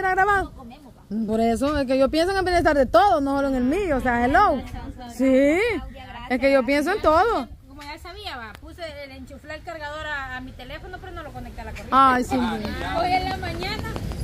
hubiera grabado? Por eso es que yo pienso en el bienestar de todos, no solo en el mío, o sea, hello. Ah, sí, es que yo pienso en todo. Como ya sabía, puse, el, enchuflé el cargador a, mi teléfono, pero no lo conecté a la corriente. Ay, sí. Ah, hoy en la mañana